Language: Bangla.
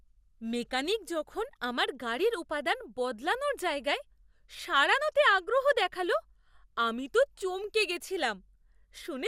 মেকানিক যখন আমার গাড়ির উপাদান বদলানোর জায়গায় সারানোতে আগ্রহ দেখাল আমি তো চমকে গেছিলাম। শুনে